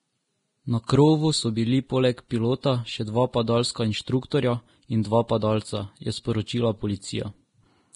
Na krovu so bili poleg pilota še dva padalska inštruktorja in dva padalca, je sporočila policija.